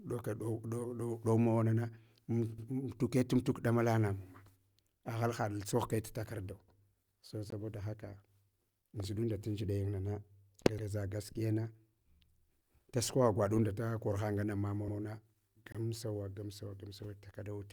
'owu mawa nana mutuke tamtul ɗa mala na mun mg. Aghal haɗal tsogh kai tu takardau. So saboda haka ndʒiɗunda ta ndʒidayin nana gaʒa gaskiyena tasukwagha gwaɗunda ta korhan ngana mamauna, gamsawa, gamsawa tuka ɗauwutui,